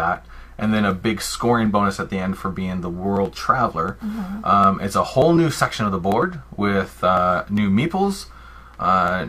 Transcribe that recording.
that, and then a big scoring bonus at the end for being the world traveler, mm-hmm. um, it's a whole new section of the board with uh, new meeples, uh,